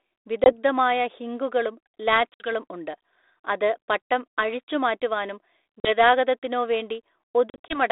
വിദഗ്‌ധമായ ഹിംഗുകളും ലാച്ചുകളും ഉണ്ട്, അത് പട്ടം അഴിച്ചുമാറ്റുവാനും ഗതാഗതത്തിനോ വേണ്ടി ഒതുക്കി